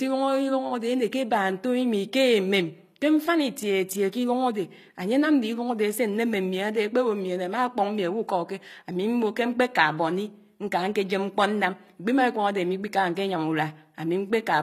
sìruñ ìruñ ádé énéké ébà ntòmìmì ké émém, ké mfana ìtIéhétié k’ ìruñ ádé, áyénwm ná ìruñ ádé ásé ánémé mmIéñ ádé Ékpéwò mmIéñ ámákpón mì áwùká ùké, ámì mmó ké mkpéká Bonni ká npkejém mkpó nám, mkpìmákám ákpédé ámìká nké yám ùrùá, ámí